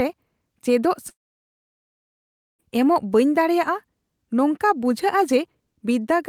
ᱨᱮ ᱪᱮᱫᱚᱜ ᱮᱢᱚᱜ ᱵᱟᱹᱧ ᱫᱟᱲᱮᱭᱟᱜᱼᱟ ? ᱱᱚᱝᱠᱟ ᱵᱩᱡᱷᱟᱹᱜᱼᱟ ᱡᱮ ᱵᱤᱨᱫᱟᱹᱜᱟᱲ